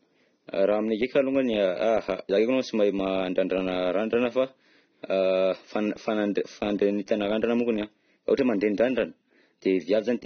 Raha aminay ndreka alongany a aha, za aloha tsy mahay mandrandragna randragna fa, a fanda- fandra- fandranitana randrana mokony an, ohatra hoe mandreny randrana de viavy zany